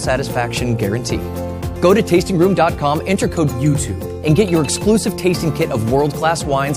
satisfaction guarantee. Go to tastingroom.com, enter code YouTube, and get your exclusive tasting kit of world-class wines